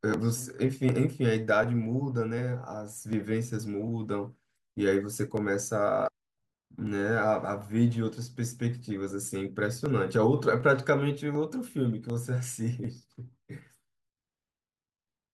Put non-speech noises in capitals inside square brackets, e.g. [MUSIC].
é, você, enfim, enfim, a idade muda, né? As vivências mudam, e aí você começa, a, né, a, a ver de outras perspectivas, assim, é impressionante. É outro, é praticamente outro filme que você [LAUGHS] assiste.